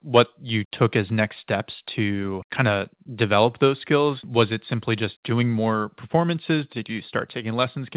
what you took as next steps to kind of develop those skills? Was it simply just doing more performances? Did you start taking lessons? Can